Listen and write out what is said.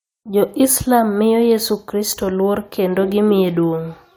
Jo-Islam miyo Yesu Kristo luor kendo gimiye duong'.